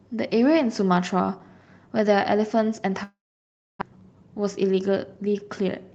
the area in Sumatra where there elephants and was illegally clear